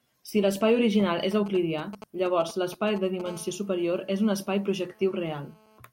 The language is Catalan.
Si l'espai original és euclidià, llavors l'espai de dimensió superior és un espai projectiu real.